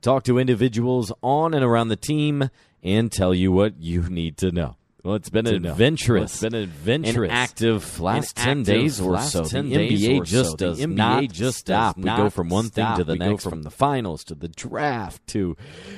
talk to individuals on and around the team, and tell you what you need to know. Well, it's been adventurous and active last 10 days or so. The NBA just does not stop. We go from one thing to the next, from the finals to the draft to